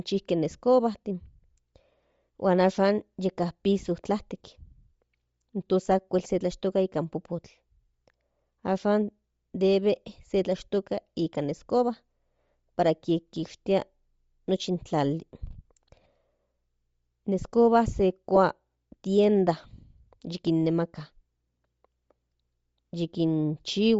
kinchijke in escoba huan ashan yipia piso in ichan tos entos amo okuel tlashtoka nikan popotl ashan debe tlashtoka nikan in escobantin para kishtia nochi in tlali in escoba se kinkua nipan tienda yikinnemaka yikinchihuan